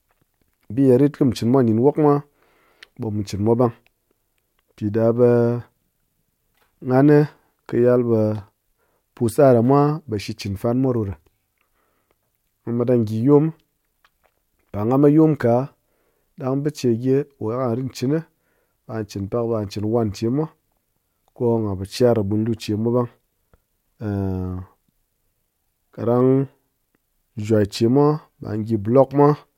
Bi ye rit kɨ mu chinmwa ɗin wokmwa ɓe mu chinmwa ɓang piɗaɓe nghani kɨ yal ɓe pus'aɗamwa ɓe shikchɨn fanmwa ɗoɗa, ngha mat ngha gyi yom, pa ngha mat yom ka ɗang biche gyi ko ngha chin ni ɓa chin pak ɓa chin wan chemwa ko ngha po char ɓwinlu chemwa ɓang kaɗang shwai che mwa ɓe ngha gyi bulok mwa